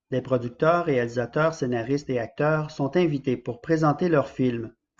Des producteurs, réalisateurs, scénaristes et acteurs sont invités pour présenter leurs films.